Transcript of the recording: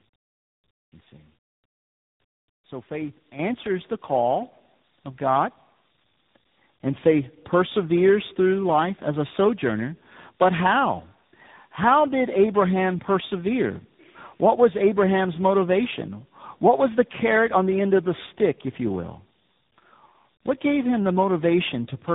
You see. So faith answers the call of God, and faith perseveres through life as a sojourner. But how? How did Abraham persevere? What was Abraham's motivation? What was the carrot on the end of the stick, if you will? What gave him the motivation to